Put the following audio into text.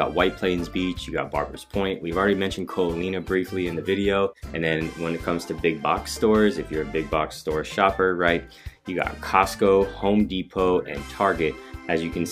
got White Plains Beach, you got Barbers Point. We've already mentioned Ko'olina briefly in the video. And then when it comes to big box stores, if you're a big box store shopper, right, you got Costco, Home Depot, and Target as you can